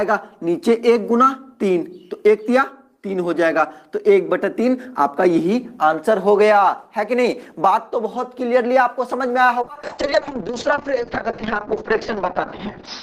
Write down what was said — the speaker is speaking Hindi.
आएगा नीचे एक गुना तीन तो एक तिया तीन हो जाएगा तो एक बटा तीन आपका यही आंसर हो गया है कि नहीं बात तो बहुत क्लियरली आपको समझ में आया होगा चलिए अब हम दूसरा क्या कहते हैं आपको फ्रैक्शन बताते हैं